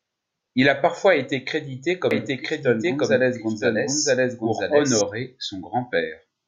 Il a parfois été crédité comme Clifton Gonzalez-Gonzalez pour honorer son grand-père.